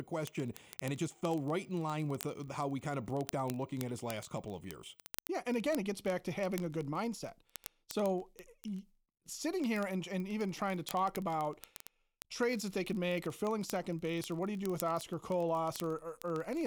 the question, and it just fell right in line with the, uh, how we kind of broke down looking at his last couple of years. Yeah. And again, it gets back to having a good mindset. So eh, sitting here and, and even trying to talk about trades that they could make or filling second base or what do you do with Oscar Colas or, or, or any